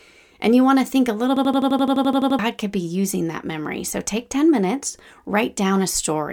And you want to think a little God could be using that memory. So take 10 minutes, write down a story.